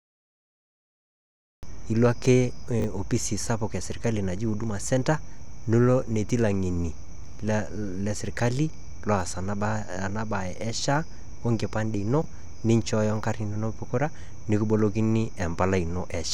eloo ake e ofisi sapuk e sirikali naji huduma center niloo natii laing'eni le sirikali loas ana baayie e SHA o nkipande enoo nishooyo nkaarin enono pookira nikiboolokinyi empalai eno e